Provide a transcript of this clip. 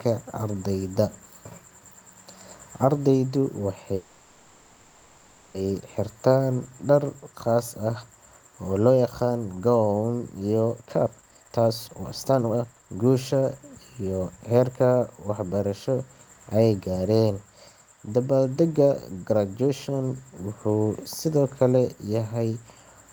ardayda. Ardaydu waxay xirtaan dhar gaar ah oo loo yaqaan[cs gownt[cs iyo caab, taasoo astaan u ah guusha iyo heerka waxbarasho ay gaareen. Wuxuu sidoo kale yahay